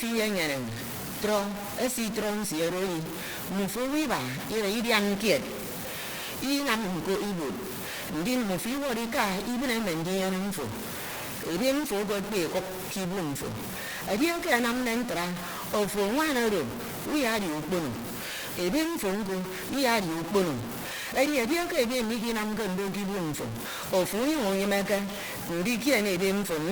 Edieka anamde ntra ofo nwan oro uyedia ukpono. ebe mfo nko uyedia ukpono. Edi edieke ebe mikinemke ndo ke ibud mfo. ofo inyuñ uyime ke ndikiene ebe mfo